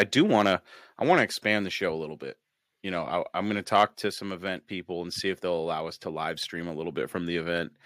do want to. I want to expand the show a little bit. You know, I, I'm going to talk to some event people and see if they'll allow us to live stream a little bit from the event,